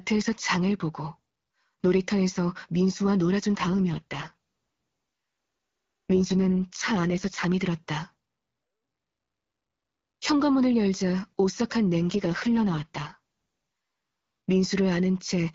마트에서 장을 보고 놀이터에서 민수와 놀아준 다음이었다. 민수는 차 안에서 잠이 들었다. 현관문을 열자 오싹한 냉기가 흘러나왔다. 민수를 아는 채